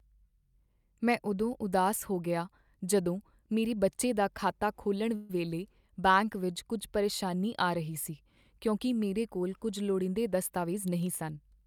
ਮੈਂ ਉਦੋਂ ਉਦਾਸ ਹੋ ਗਿਆ ਜਦੋਂ ਮੇਰੇ ਬੱਚੇ ਦਾ ਖਾਤਾ ਖੋਲ੍ਹਣ ਵੇਲੇ ਬੈਂਕ ਵਿੱਚ ਕੁੱਝ ਪਰੇਸ਼ਾਨੀ ਆ ਰਹੀ ਸੀ ਕਿਉਂਕਿ ਮੇਰੇ ਕੋਲ ਕੁੱਝ ਲੋੜੀਂਦੇ ਦਸਤਾਵੇਜ਼ ਨਹੀਂ ਸਨ।